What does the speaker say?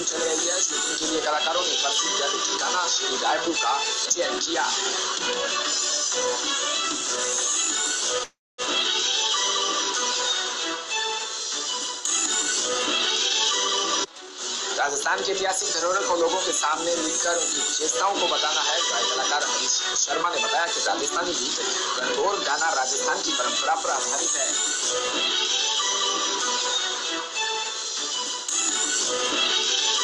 चल रही है शूटिंग के लिए कलाकारों ने प्रसिद्ध गाना श्री रायपुर का चयन किया राजस्थान के ऐतिहासिक धरोहर को लोगों के सामने लिखकर उनकी विशेषताओं को बताना है गाय कलाकार हरीश शर्मा ने बताया कि राजस्थानी गीत गणगौर गाना राजस्थान की परंपरा पर आधारित है